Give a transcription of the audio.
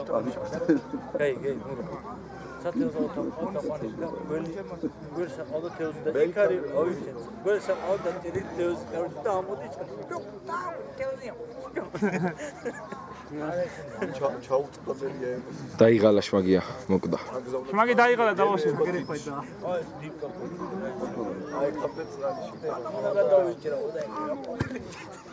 hey Satıyoruz o tapanışla bölsem bölsem o da teyozda ikari o yüzden bölsem o da teyozda teyozda ama o da hiç yok tamam teyozda yok ჩაუწყდაზეა ეს. დაიღალა შმაგია, მოკდა. შმაგი დაიღალა დავაშე. აი, კაპეცრანში.